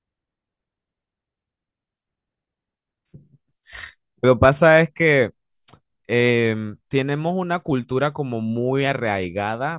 Lo que pasa es que em, tenemos una cultura como muy arraigada